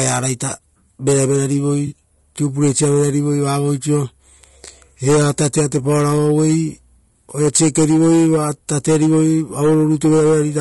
taea raita veraverarivoi, tiuvuresa veraverarivo vavoiso eva tateatepaoro avauei oira sekerivoi, va taterivoi auero rutu verarivoi